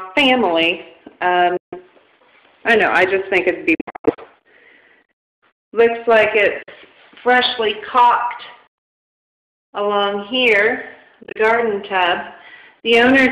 family. Um, I know, I just think it'd be wise. Looks like it's freshly caulked along here, the garden tub. The owner